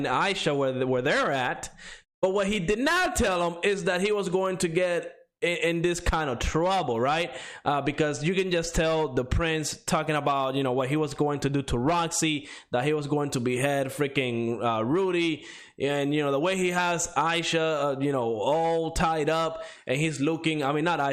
Aisha were, where they're at. But what he did not tell him is that he was going to get in, in this kind of trouble, right? Uh, because you can just tell the prince talking about you know what he was going to do to Roxy, that he was going to behead freaking uh, Rudy, and you know the way he has Aisha, uh, you know, all tied up, and he's looking. I mean, not